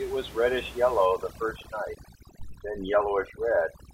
It was reddish-yellow the first night, then yellowish-red,